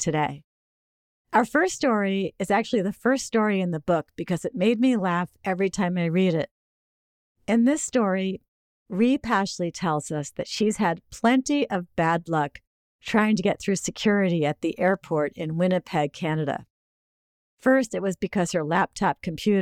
today. Our first story is actually the first story in the book because it made me laugh every time I read it. In this story, Ree Pashley tells us that she's had plenty of bad luck trying to get through security at the airport in Winnipeg, Canada. First, it was because her laptop computer